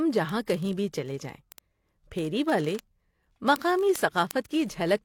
ہم جہاں کہیں بھی چلے جائیں پھیری والے مقامی ثقافت کی جھلک